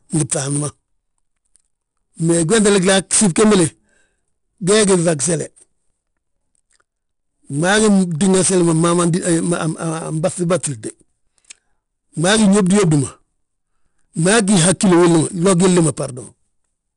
ngi ŧaanŧi ma. Mee glaag gsib gémbele, geegi ŧag sele, gmaa ggí tinga seli ma anɓaŧi ɓaŧilte, gmaa ggí nyóbdiyobdi ma, gmaa ggí haggilo wili ma glo gilli ma